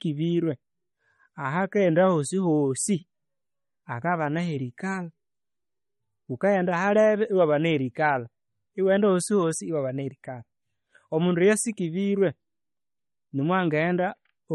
eyasikibirwe, ahakaghenda ahosihosi, akabana aherikalha. Akaghenda halebe iniabana aherikalha iwaghenda ahosihosi iwabana aherikalha. Omundu oyo sikibirwe, no